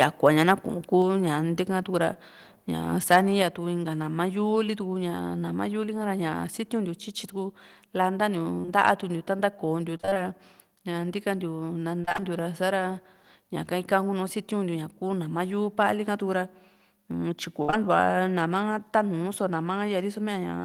yakua ña ná kúu ku nteka tukura ñaa sani íyatuku inka nama yúuli tuku ña nam yúuli ka ra ña sitiuntiu tyítyi tuku lantantiu ntáa tukuntiu ta ntákontiu ta ra ña ntikantiu nantantiu ra sa´ra ñaka íka kunu sitiuntiu ñakú nama yúu paalika tuku ra tyikuantu´a nama ha tánu so nama ha yáriso míaaña